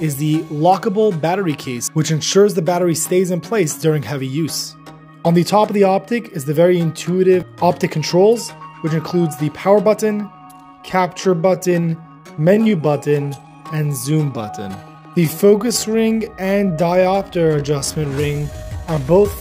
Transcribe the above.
is the lockable battery case, which ensures the battery stays in place during heavy use. On the top of the optic is the very intuitive optic controls, which includes the power button, capture button, menu button, and zoom button. The focus ring and diopter adjustment ring are both